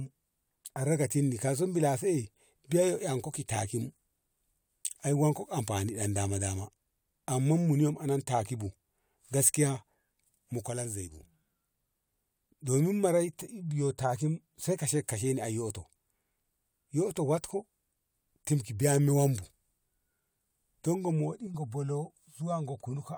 arera kattin ni kai son bila se biyyan anko ka takim ai wanko ka amfani ɗan dama dama amma muni yom anan taki bu gaskiya mu kolan zeibu domin mara yo takim sai kace kasheni ai yoto yoto watko tim ki yam wam bu tongo moɗi go bolo zuwa ga kunu ka